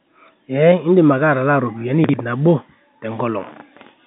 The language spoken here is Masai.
eeh indim ake atalaa ropiyani iip nabo te nkolong